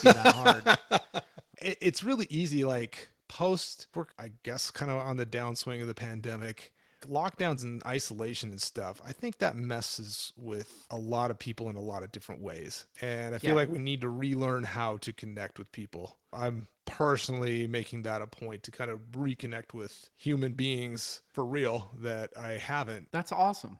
be that hard. It's really easy. Like post, we're I guess kind of on the downswing of the pandemic lockdowns and isolation and stuff, I think that messes with a lot of people in a lot of different ways. And I feel yeah. like we need to relearn how to connect with people. I'm personally making that a point to kind of reconnect with human beings for real that I haven't. That's awesome.